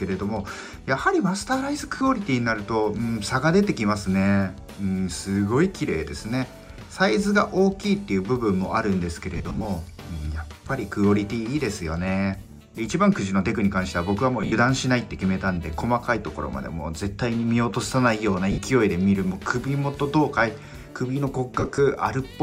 けれどもやはりマスターライズクオリティになると、うん、差が出てきますね、うん、すごい綺麗ですねサイズが大きいっていう部分もあるんですけれども、うん、やっぱりクオリティいいですよね一番くじのテクに関しては僕はもう油断しないって決めたんで細かいところまでもう絶対に見落とさないような勢いで見るもう首元どうかい首の骨格あるっ